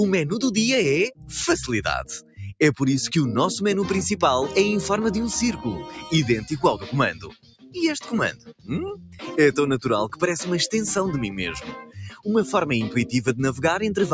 menu do dia é facilidade. É por isso que o nosso menu principal é em forma de um círculo, idêntico ao do comando. E este comando? Hum? É tão natural que parece uma extensão de mim mesmo. Uma forma intuitiva de navegar entre